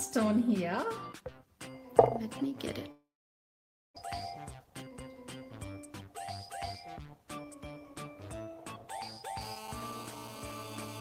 here. Let me get it.